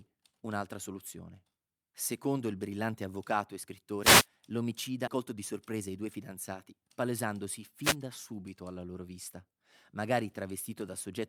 un'altra soluzione. Secondo il brillante avvocato e scrittore, l'omicida colto di sorpresa i due fidanzati, palesandosi fin da subito alla loro vista magari travestito da soggetto